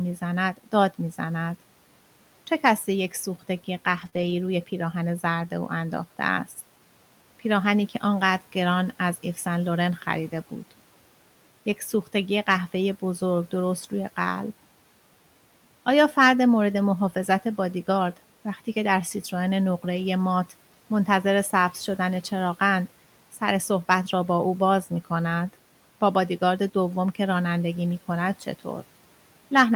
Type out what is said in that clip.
میزند داد میزند چه کسی یک سوختگی قهوه‌ای روی پیراهن زرد او انداخته است پیراهنی که آنقدر گران از ایفسن لورن خریده بود یک سوختگی قهوه بزرگ درست روی قلب آیا فرد مورد محافظت بادیگارد وقتی که در سیتروئن نقره‌ای مات منتظر سبز شدن چراغند سر صحبت را با او باز می کند؟ با بادیگارد دوم که رانندگی می کند چطور؟ لحنش